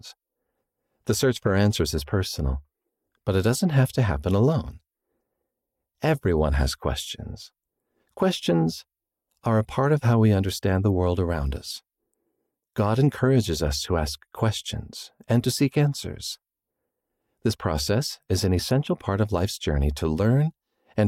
The search for answers is personal, but it doesn't have to happen alone. Everyone has questions. Questions are a part of how we understand the world around us. God encourages us to ask questions and to seek answers. This process is an essential part of life's journey to learn and